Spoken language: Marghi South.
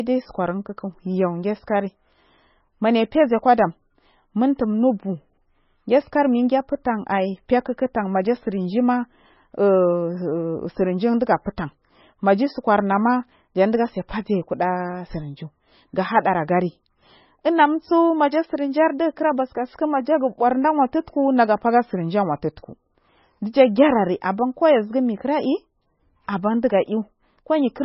daidai uskarnkiki yuah di tsikari manife zikwa f-dam ma umtun m-na kisikari min kef u tank akwa fe kukutau maja sirjima ja ndiga fetank ma uskurnama jandigatsifa ayukuda sirjiu gahadar agari anamusu maja singu digukira basika siku maja gu burda awatutku nag a faga, sirfi awa tutku dija gerari abanku ya zigu mayi kirai aban duga iyu kuyukira